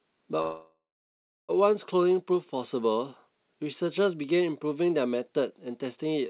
but once cloning proved possible researchers began improving their method and testing it